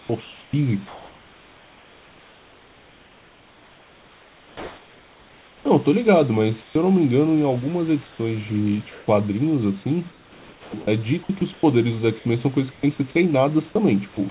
esforço físico? Não, eu tô ligado, mas se eu não me engano, em algumas edições de, de quadrinhos, assim, é dito que os poderes dos X-Men são coisas que têm que ser treinadas também. Tipo,